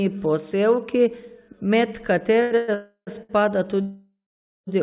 posevki, med katere spada tudi